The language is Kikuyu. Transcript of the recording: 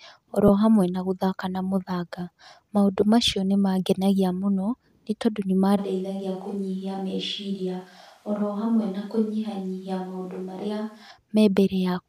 oro hamwe na gũthaka na mũthanga. maũndũ macio nĩmangenagia mũno nĩ tondũ nĩmandeithagia kũnyihia meciria, oro hamwe na kũnyihanyihia maũndũ marĩa, me mbere yakwa